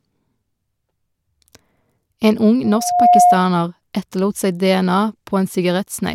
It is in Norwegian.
En ung norsk-pakistaner etterlot seg DNA på en sigarettsneip.